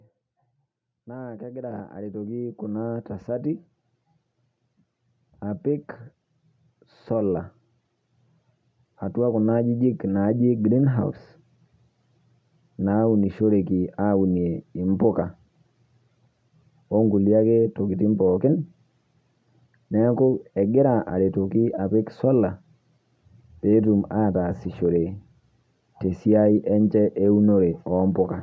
naa kegira aretoki kuna tasati apik solar atua kuna ajijik naji greenhouse naunishoreki aunie mpuka o nkulie ake tokitin pookin. Neeku egira aretoki apik solar peetum ataashishore te siai enye eunore o mpuka.